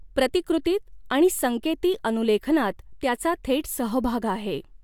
प्रतिकृतीत आणि संकेती अनुलेखनात त्याचा थेट सहभाग आहे.